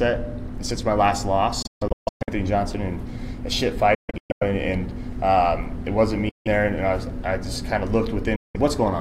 mindset since my last loss. I uh, lost to Anthony Johnson in a shit fight. You know, and, and um, it wasn't me there, and, and I, was, I just kind of looked within "What's going